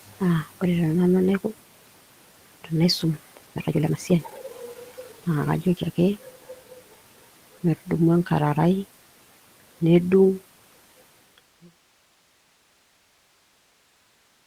aa ore taa nanu enaiko tenaisum metayiolo ena siai naa kajoki ake metudumu enkararai nedung nikipik inkulupuok